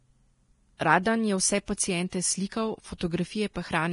Radan je vse paciente slikal, fotografije pa hranil